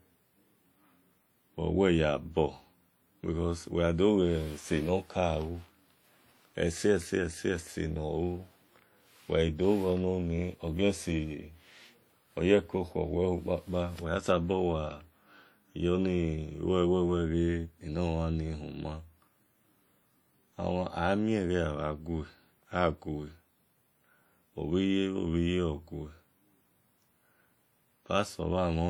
or wel yaba because wel gha dor ghese kalu ese ese nor lu eghai mue nighoni refo ekue seno mhanila emhan ghi mie nigho ni mue gbenomhania emufua emhi